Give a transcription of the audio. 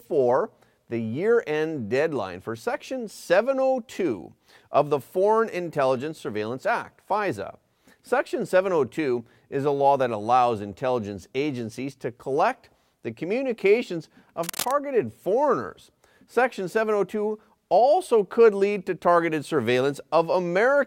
before the year end deadline for Section 702 of the Foreign Intelligence Surveillance Act, FISA. Section 702 is a law that allows intelligence agencies to collect the communications of targeted foreigners. Section 702 also could lead to targeted surveillance of Americans'